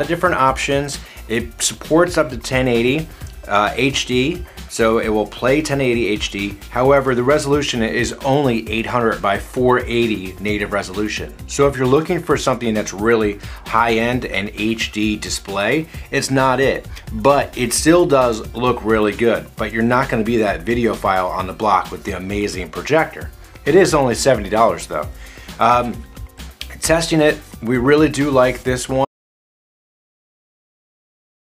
of different options. It supports up to 1080 uh, HD, so it will play 1080 HD. However, the resolution is only 800 by 480 native resolution. So if you're looking for something that's really high-end and HD display, it's not it. But it still does look really good, but you're not gonna be that videophile on the block with the amazing projector. It is only $70 though. Um, testing it, we really do like this one,